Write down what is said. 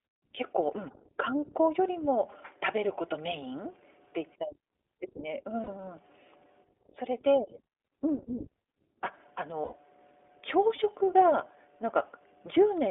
結構、うん、観光よりも食べることメインって言ったんですね。うんうん。それでうんうん。あ、あの、朝食が、なんか10年